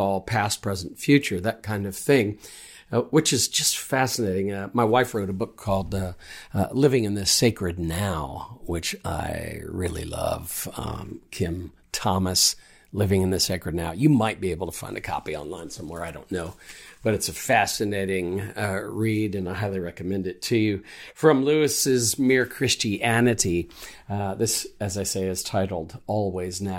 call past, present, future, that kind of thing. Uh, which is just fascinating. Uh, my wife wrote a book called uh, uh, Living in the Sacred Now, which I really love. Um, Kim Thomas, Living in the Sacred Now. You might be able to find a copy online somewhere, I don't know. But it's a fascinating uh, read, and I highly recommend it to you. From Lewis's Mere Christianity, this, as I say, is titled Always